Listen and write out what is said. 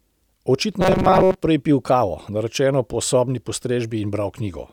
Očitno je malo prej pil kavo, naročeno po sobni postrežbi, in bral knjigo.